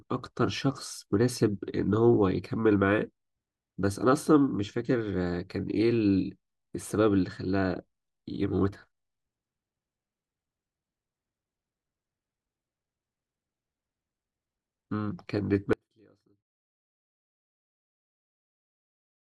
أكتر شخص مناسب إن هو يكمل معاه بس أنا أصلا مش فاكر آه، كان إيه ال- السبب اللي خلاها يموتها مم، كانت